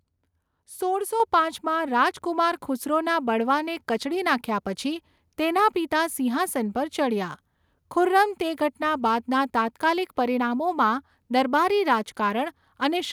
સોળસો પાંચમાં, રાજકુમાર ખુસરોના બળવાને કચડી નાખ્યા પછી તેના પિતા સિંહાસન પર ચઢ્યા, ખુર્રમ તે ઘટના બાદના તાત્કાલિક પરિણામોમાં દરબારી રાજકારણ અને